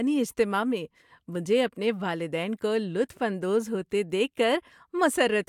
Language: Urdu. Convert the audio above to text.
اجتماع میں مجھے اپنے والدین کو لطف اندوز ہوتے دیکھ کر مسرت